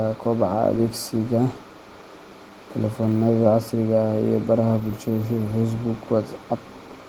Kobaca adeegsiga taleefoonada casriga ah iyo baraha bulshada sida Facebook, WhatsApp,